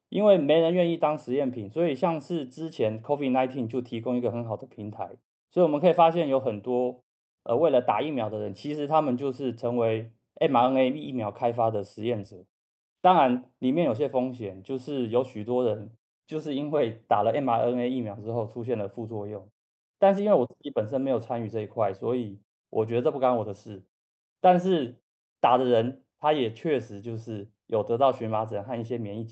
因为没人愿意当实验品，所以像是之前 COVID-19 就提供一个很好的平台，所以我们可以发现有很多呃为了打疫苗的人，其实他们就是成为 mRNA 疫苗开发的实验者。当然，里面有些风险，就是有许多人就是因为打了 mRNA 疫苗之后出现了副作用，但是因为我自己本身没有参与这一块，所以我觉得这不干我的事。但是打的人他也确实就是有得到荨麻疹和一些免疫疾